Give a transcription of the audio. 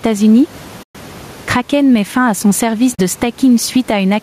États-Unis Kraken met fin à son service de stacking suite à une